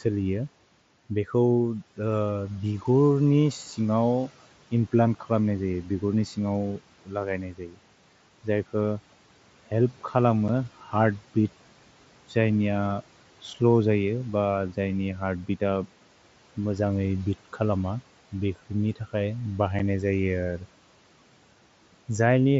सेलिज। भ्कौ बिगुर् नि सिन्गौ इम्प्लन्त् क्सलम् ने जैय। भिगुर् नि सिन्गौ लगैन जैय। जैक हेल्प् क्सलम् म हेअर्त् बेअत् जैन स्लोव् जैय। भ जैनि हेअर्त् बेअत् अ म जन्गै बेअत् क्सलमत्। भ्क् नि थगै बहैन जैय। जैनि